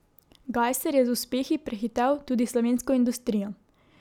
Gajser je z uspehi prehitel tudi slovensko industrijo.